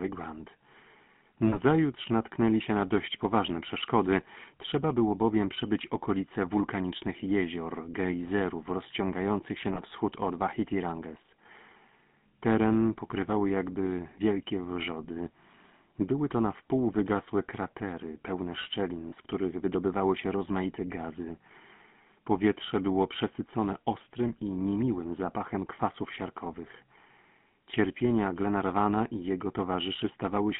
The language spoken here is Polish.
Grant. Nazajutrz natknęli się na dość poważne przeszkody. Trzeba było bowiem przebyć okolice wulkanicznych jezior, gejzerów rozciągających się na wschód od Wahitiranges. Teren pokrywały jakby wielkie wrzody. Były to na wpół wygasłe kratery, pełne szczelin, z których wydobywały się rozmaite gazy. Powietrze było przesycone ostrym i niemiłym zapachem kwasów siarkowych. Cierpienia Glenarvana i jego towarzyszy stawały się